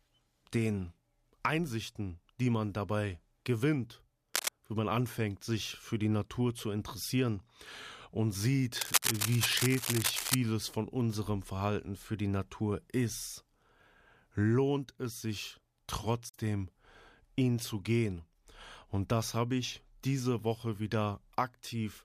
den Einsichten, die man dabei gewinnt, wenn man anfängt, sich für die Natur zu interessieren und sieht, wie schädlich vieles von unserem Verhalten für die Natur ist, lohnt es sich trotzdem, ihn zu gehen. Und das habe ich diese Woche wieder aktiv